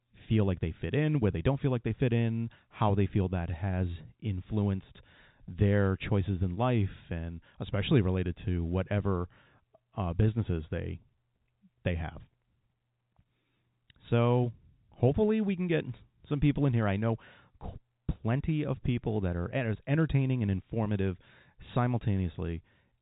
feel like they fit in, where they don't feel like they fit in, how they feel that has influenced their choices in life, and especially related to whatever uh, businesses they they have. So hopefully we can get some people in here. I know plenty of people that are as entertaining and informative simultaneously